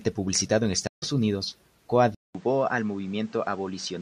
publicitado en Estados Unidos, coadyuvó al movimiento abolicionista.